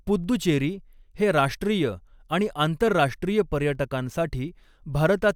पुद्दुचेरी हे राष्ट्रीय आणि आंतरराष्ट्रीय पर्यटकांसाठी भारतातील